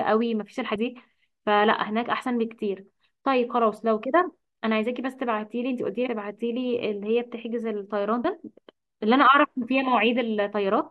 قوي ما فيش الحاجات دي فلا هناك احسن بكتير طيب خلاص لو كده انا عايزاكي بس تبعتي لي انت قلتي لي هتبعتي لي اللي هي بتحجز الطيران تقريبا اللي انا اعرف ان فيها مواعيد الطيارات